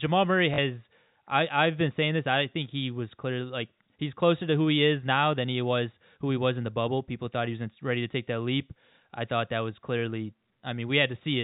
Jamal Murray has I I've been saying this. I think he was clearly like he's closer to who he is now than he was who he was in the bubble. People thought he was ready to take that leap. I thought that was clearly. I mean, we had to see